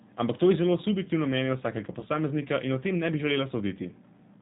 Ampak to je zelo subjektivno mnenje vsakega posameznika in o tem ne bi želela soditi.